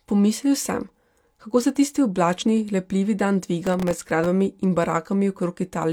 Pomislil sem, kako se tisti oblačni, lepljivi dan dviga med zgradbami in barakami okrog